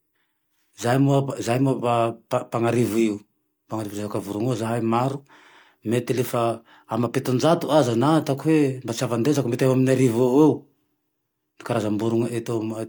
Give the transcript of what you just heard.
zahay moa, zahay moa mpanarivo io, mpanarivo resake vorogne io zahay maro, mety le fa amam-pitonjatony aza na ataoko hoe mba tsy avandesako mety ao amin'ny arivo eo ho eo ty karazam-borogne ato ama-